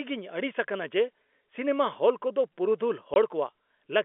ᱟᱹᱰᱤᱜᱮᱧ ᱟᱹᱲᱤᱥ ᱟᱠᱟᱱᱟ ᱡᱮ ᱥᱤᱱᱮᱢᱟ ᱦᱚᱞ ᱠᱚᱫᱚ ᱯᱩᱨᱩᱫᱷᱩᱞ ᱦᱚᱲ ᱠᱚᱣᱟᱜ